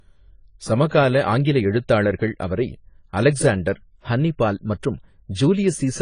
சமகால ஆங்கில எழுத்தாளர்கள் அவரை அலெக்சாண்டர், ஹன்னிபால் மற்றும் ஜூலியஸ் சீசர்